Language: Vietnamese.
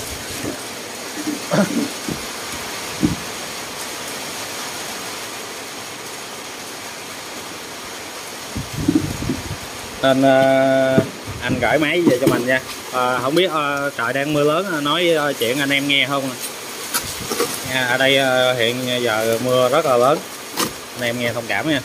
nên anh gửi máy về cho mình nha à, không biết à, trời đang mưa lớn ờ, nói chuyện anh em nghe không nha, ở đây à, hiện giờ mưa rất là lớn anh em nghe thông cảm nha